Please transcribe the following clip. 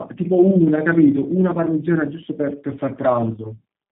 tipo una, capito? Una parmigiana giusto per, per far pranzo.